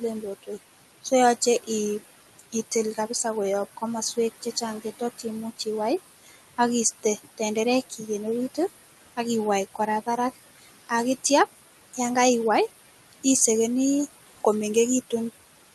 rotweet ko yachei itil kabisa koyaab komosweek che chaang che tot imuuch iwaiy ii ak iistee tenderek kyiik en orit ii akiwai kora Barak ak yeityaa yaan kaiwai ii isegenii komegekituun